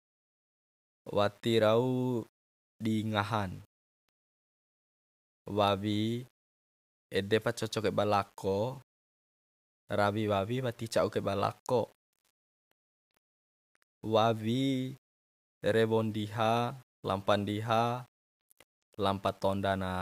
wati rau di ngahan wawi ede pa coco kai ba lako rawi wawi wati ca'u kaiba lako wawi rewo ndiha lampa ndiha lampa tonda na